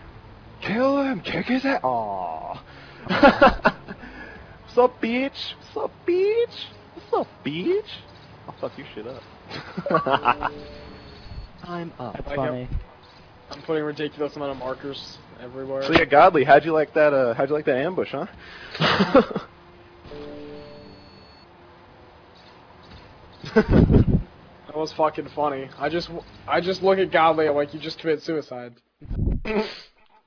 Kill him! Kick his ass! Aww! What's up, bitch? What's up, bitch? What's up, bitch? I'll fuck you shit up. I'm up, funny. I'm putting ridiculous amount of markers everywhere. So yeah, Godly, how'd you like that? Uh, how'd you like that ambush, huh? that was fucking funny. I just, I just look at Godly and like you just commit suicide.